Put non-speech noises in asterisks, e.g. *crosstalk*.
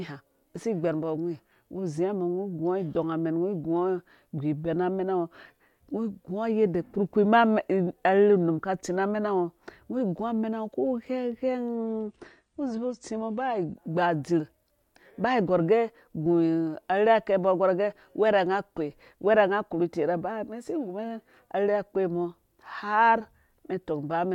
ha si igbɛrmbɔ angwi ungo uzi mɔ ungo iguɔ idɔngamɛn ungo iguɔ yende kpurkpi ma arherhu num ka tsi na amɛnango ungo igu amɛnango kighɛghɛng *unintelligible* ba igbadzirh ba igɔr ugɛ ugu arherha kɛ umbɔ agɔr agɛ uwɛrɛ unga akpe uwɛrɛ unga akoru itiyɛrɛ ba umɛn si igu mɛn. arherha akpe mɔ har umɛn tong inbmɛn